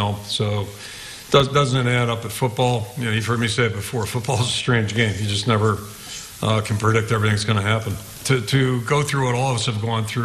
film. So does, doesn't it add up at football? You know, you've heard me say it before, football is a strange game. You just never – uh, can predict everything's going to happen. To, to go through what all of us have gone through